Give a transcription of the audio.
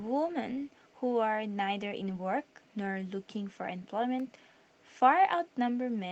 woman who are neither in the work nor looking for employment far outnumber men